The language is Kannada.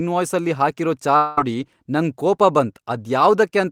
ಇನ್ವಾಯ್ಸ್ನಲ್ಲಿ ಹಾಕಿರೋ ಚಾರ್ಜ್ ಅನ್ನೋಡಿ ನಂಗ್ ಕೋಪ ಬಂತ್ ಅದು ಯಾವುದಕ್ಕೆ